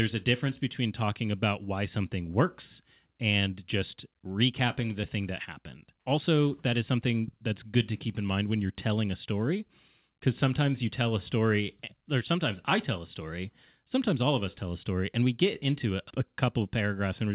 there's a difference between talking about why something works and just recapping the thing that happened. Also, that is something that's good to keep in mind when you're telling a story because sometimes you tell a story, or sometimes I tell a story, sometimes all of us tell a story, and we get into a, a couple of paragraphs and we're